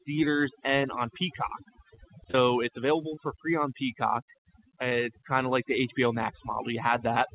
theaters and on Peacock, so it's available for free on Peacock. It's kind of like the HBO Max model. You had that.